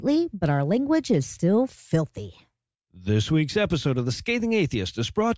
lately, but our language is still filthy. This week's episode of The Scathing Atheist is brought